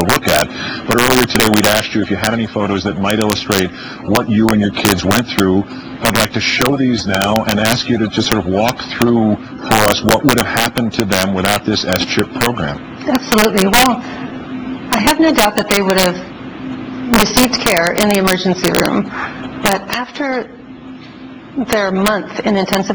to look at. But earlier today, we'd asked you if you had any photos that might illustrate what you and your kids went through. I'd like to show these now and ask you to just sort of walk through for us what would have happened to them without this S-CHIP program. Absolutely. Well, I have no doubt that they would have received care in the emergency room. But after their month in intensive